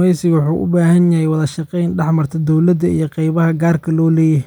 Kalluumeysigu wuxuu u baahan yahay wadashaqeyn dhexmarta dowladda iyo qaybaha gaarka loo leeyahay.